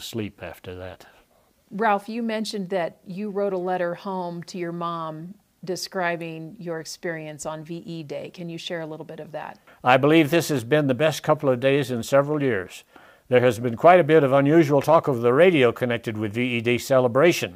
sleep after that. Ralph, you mentioned that you wrote a letter home to your mom describing your experience on VE Day. Can you share a little bit of that? I believe this has been the best couple of days in several years. There has been quite a bit of unusual talk over the radio connected with VED celebrations.